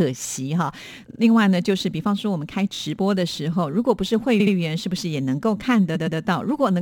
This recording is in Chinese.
可惜哈。另外呢，就是比方说我们开直播的时候，如果不是会员，是不是也能够看得到？如果能